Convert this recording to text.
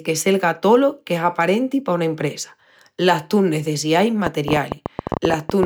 que selga tolo qu'es aparenti pa una impresa, las tus necessiais materialis, las tus